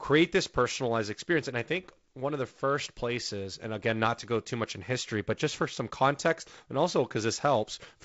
create this personalized experience. And I think one of the first places, and again, not to go too much in history, but just for some context, and also because this helps